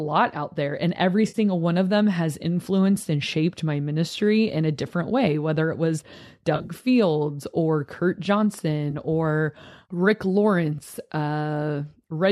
lot out there, and every single one of them has influenced and shaped my ministry in a different way, whether it was Doug Fields or Kurt Johnson or Rick Lawrence, uh, Reggie